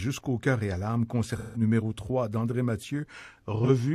jusqu'au cœur et à l'âme. Concerto numéro 3 d'André Mathieu, revu